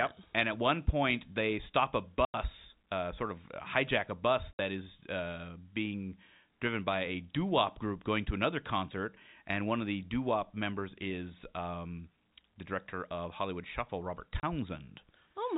Yep. And at one point, they stop a bus, uh, sort of hijack a bus that is uh, being driven by a doo wop group going to another concert, and one of the doo wop members is. Um, the director of Hollywood Shuffle, Robert Townsend. Oh